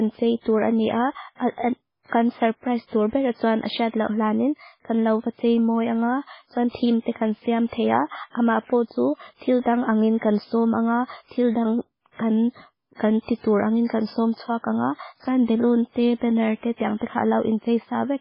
kan tsei tur ani a, kan surprise tur bek ratuan asiat lawlanin, kan law buat say emo angay, tuan timpe kan siam te a, ama apo zu, til dang angin kan som angay, til dang kan titur angin kan som tsua ka angay, tuan delun te, bener te, dekha lawin tsei sabek